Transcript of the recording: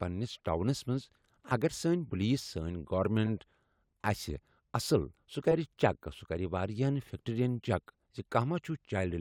پنٛنِس ٹاونَس منٛز اگر سٲنۍ پُلیٖس سٲنۍ گورمٮ۪نٛٹ آسہِ اَصٕل سُہ کَرِ چک سُہ کَرِ واریاہَن فٮ۪کٹِرٛیَن چک کہِ کانٛہہ ما چھُ چایلڈٕ